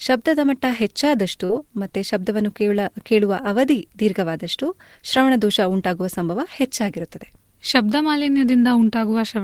ಶಬ್ದದ ಮಟ್ಟ ಹೆಚ್ಚಾದಷ್ಟು ಮತ್ತೆ ಶಬ್ದವನ್ನು ಕೇಳ ಕೇಳುವ ಅವಧಿ ದೀರ್ಘವಾದಷ್ಟು ಶ್ರವಣ ದೋಷ ಉಂಟಾಗುವ ಸಂಭವ ಹೆಚ್ಚಾಗಿರುತ್ತದೆ ಶಬ್ದ ಮಾಲಿನ್ಯದಿಂದ ಉಂಟಾಗುವ ಶ್ರವಣ